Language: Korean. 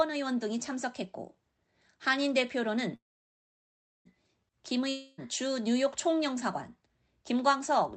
의원 등이 참석했고 한인 대표로는 김의환 주 뉴욕 총영사관, 김광석